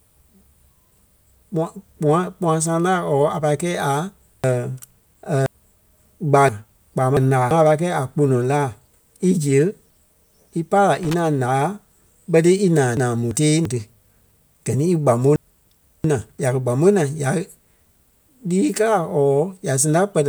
kpuâ- kpuâ- kpuâ sã́a láa or a pai kɛi a gbâŋ láa kpaa máŋ a pâi kɛi a kpono láa. Í ziɣe í pai la í ŋaŋ ǹaa ɓe ti í naa tée naa mu ti. Gɛ ni í gbamo naa. Ya kɛ̀ gbamo naa ya lîi káa or ya sɛŋ ta kpɛtɛ